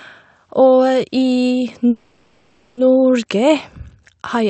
Og i Norge har